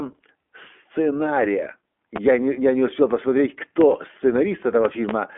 сценария. Я не, я не успел посмотреть, кто сценарист этого фильма,